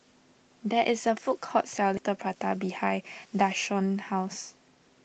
there is a food court selling Plaster Prata behind Deshawn's house